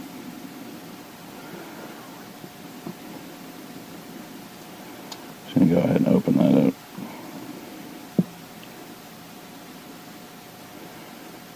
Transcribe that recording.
gonna go ahead and open that up.